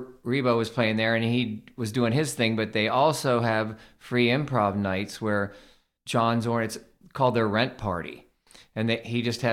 Ribot was playing there and he was doing his thing, but they also have free improv nights where John Zorn, it's called their rent party. And they, he just has